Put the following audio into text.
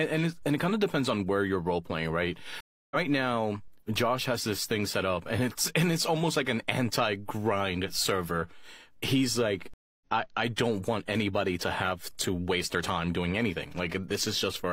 and and, and it kind of depends on where you're role playing, right? Right now, Josh has this thing set up, and it's and it's almost like an anti grind server. He's like, I, I don't want anybody to have to waste their time doing anything. Like this is just for